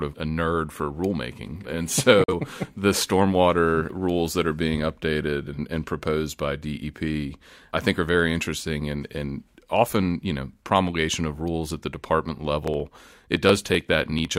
of a nerd for rulemaking, and so the stormwater rules that are being updated and, and proposed by DEP, I think are very interesting and and often you know promulgation of rules at the department level it does take that niche